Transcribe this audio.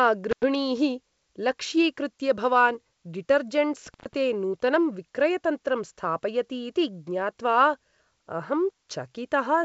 गृहिणीः लक्ष्यीकृत्य भवान् डिटर्जण्ट्स् कृते नूतनं विक्रयतन्त्रं स्थापयति इति ज्ञात्वा अहं चकितः